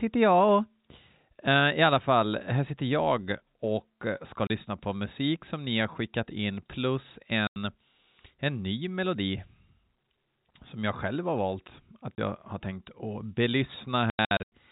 sitter jag och... Eh, uh, I alla fall, här sitter jag och ska lyssna på musik som ni har skickat in plus en, en ny melodi som jag själv har valt att jag har tänkt att belyssna här